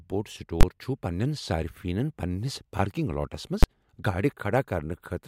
بوٚڑ سٹور چھ پنٛنین صٲرفینن پننِس پارکنگ لاٹس منٛز گاڑِ کھڑا کرنہٕ خٲطرٕ